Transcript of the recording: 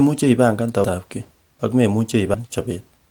Memuche ipangan taunetab kiy, ak memuche ipangan chobet.